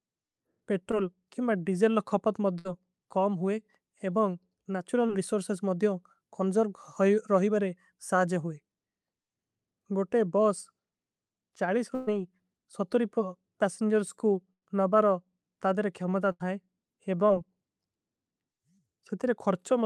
ପେଟ୍ରୋଲ କୀମା ଡିଜଲ ଲଖାପତ। ମଧ୍ଯୋଂ କାମ ହୁଏ ଏବଂଗ ନାଚୁରଲ ରିସୌର୍ସେଜ ମଧ୍ଯୋଂ କୌଂଜର୍ଵ। ରହିବରେ ସାଜେ ହୁଏ ଗୋଟେ ବସ ଚାରୀଶରୋ ନହୀଂ ସତୁରୀପ ଟାସଂଜର୍ସ କୂ। ନଵାରୋ ତାଦରେ କ୍ଯାମଦା ଥାଈ ଏବଂଗ ସତୁରେ ଖର୍ଚୋ